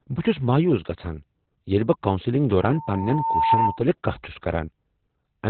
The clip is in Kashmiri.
بہٕ چھس مایوس گژھان ییلِہ بہٕ کونسلنگ دوران پننین کوششن متعلق کتھ چھس کران ۔